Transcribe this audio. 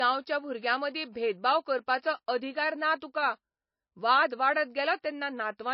गांवच्या भुरग्यांमदीं भेदभाव करपाचो अधिकार ना तुका. वाद वाडत गेलो तेन्ना नातवांनी